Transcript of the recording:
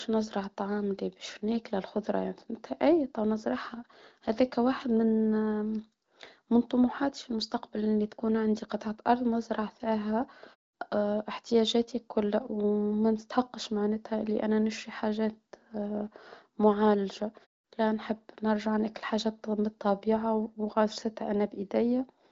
باش نزرع الطعام للخضروات نتايجها هداكا واحد من من طموحات المستقبل اني تكون عندي قطعة ارض مزرعة فيها احتياجاتي كلها وما نستحقش معناتها لي أنا نشري حاجات معالجة نحب نرجع ناكل حاجات الطبيعة أنا بايديا،